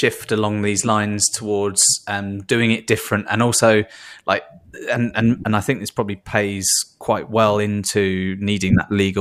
shift along these lines towards um doing it different, and also like and and and I think this probably pays quite well into needing that legal